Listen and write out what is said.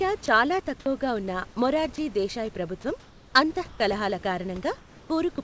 చాలా తక్కువగా ఉన్న మొరార్జీ దేశాయ్ ప్రభుత్వం అంతఃకలహాల కారణంగా